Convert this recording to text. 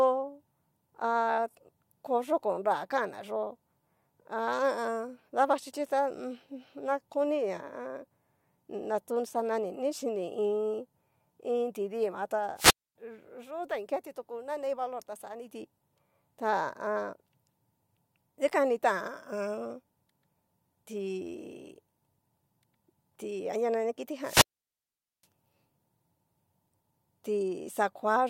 yo'o ha koyokonra kan'na yó ha a an. davaxhichita na koni ha a an. datuxanani ni xhini iin iin tidima tá yutain keti tu nanei valor tá xaniti ta ha a an dikani tán ha a an. ti. ti. anria nani kiti ti. xakoaxó